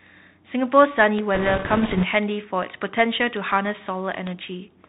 Singapore's sunny weather comes in handy for its potential to harness solar energy